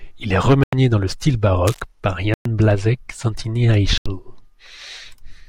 Il est remanié dans le style baroque par Jan Blažej Santini-Aichel.